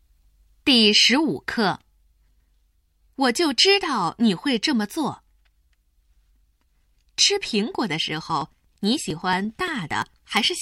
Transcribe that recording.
第十五课，我就知道你会这么做。吃苹果的时候，你喜欢大的还是